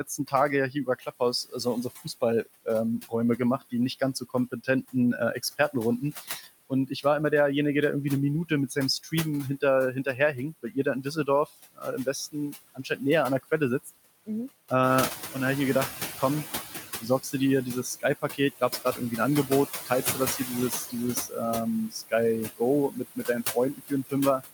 letzten Tage ja hier über Clubhouse, also unsere Fußballräume ähm, gemacht, die nicht ganz so kompetenten äh, Expertenrunden. Und ich war immer derjenige, der irgendwie eine Minute mit seinem Stream hinter, hinterherhing, weil ihr da in Düsseldorf äh, im Westen anscheinend näher an der Quelle sitzt. Mhm. Äh, und da habe ich mir gedacht, komm, besorgst du dir dieses Sky-Paket, gab es gerade irgendwie ein Angebot, teilst du das hier, dieses, dieses ähm, Sky Go mit, mit deinen Freunden für einen Fünfer,